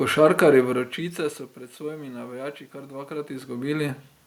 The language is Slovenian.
košarkarji Vročice so pred svojimi navijači kar dvakrat izgubili.